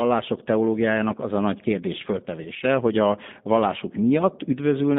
vallások teológiájának az a nagy kérdés föltevése, hogy a vallásuk miatt üdvözülnek